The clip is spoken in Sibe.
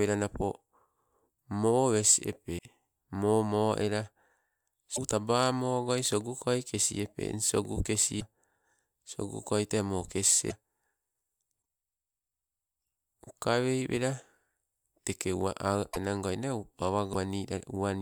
napo, moo wes epe, moo mo ela sogu tabamogoi sogu koi kes epe, eng sogu kesiela, sogu koi te kesiela, uka wei wela, teke uwa enang goi nee, pawa uwanila,